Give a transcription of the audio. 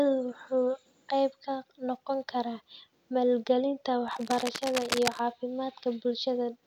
wuxuu qayb ka noqon karaa maalgelinta waxbarashada iyo caafimaadka bulshada